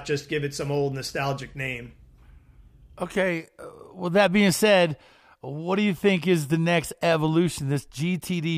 just give it some old nostalgic name. Okay. Uh, well, that being said, what do you think is the next evolution? This GTD